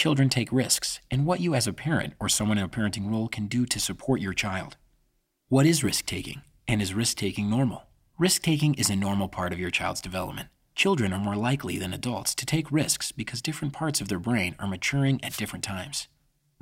children take risks, and what you as a parent or someone in a parenting role can do to support your child. What is risk taking, and is risk taking normal? Risk taking is a normal part of your child's development. Children are more likely than adults to take risks because different parts of their brain are maturing at different times.